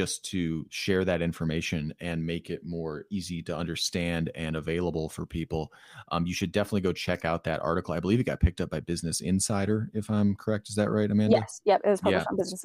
just to share that information and make it more easy to understand and available for people. Um, you should definitely go check out that article. I believe it got picked up by Business Insider, if I'm correct. Is that right, Amanda? Yes. Yep. It was published yeah. on Business